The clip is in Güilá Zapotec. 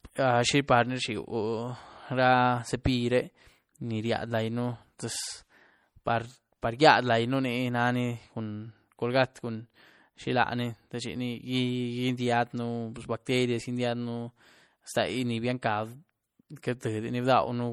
¿xí par ni rzhiu ra cepigllí re, ni riady layën? Par gyiad layën ni nani cun colgat´ cun xilani techini gyid´ndiadën pus bacterias, gyid´ndiën ztai ni biancá qued bdïedini bdawuën